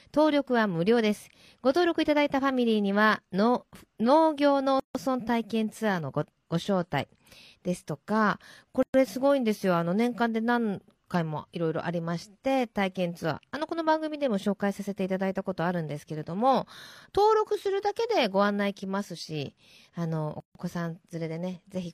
登録は無料ですご登録いただいたファミリーには農業農村体験ツアーのご招待ですとかこれすごいんですよあの年間で何回もいろいろありまして体験ツアーあのこの番組でも紹介させていただいたことあるんですけれども登録するだけでご案内来ますしあのお子さん連れでね是非